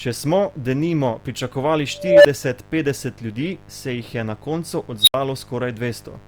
Če smo, denimo, pričakovali štirideset, petdeset ljudi, se jih je na koncu odzvalo skoraj dvesto.